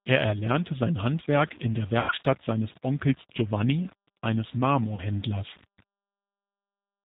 Er erlernte sein Handwerk in der Werkstatt seines Onkels Giovanni, eines Marmor-Händlers.